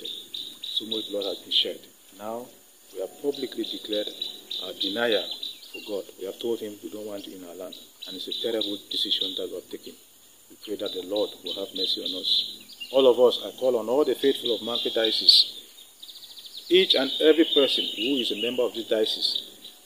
So much blood has been shed. Now we have publicly declared our denial for God. We have told him we don't want you in our land, and it's a terrible decision that we have taken. We pray that the Lord will have mercy on us. All of us, I call on all the faithful of Mamfe Diocese, each and every person who is a member of this diocese,